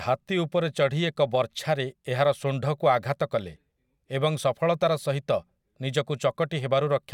ହାତୀ ଉପରେ ଚଢ଼ି ଏକ ବର୍ଚ୍ଛାରେ ଏହାର ଶୁଣ୍ଢକୁ ଆଘାତ କଲେ, ଏବଂ ସଫଳତାର ସହିତ ନିଜକୁ ଚକଟି ହେବାରୁ ରକ୍ଷା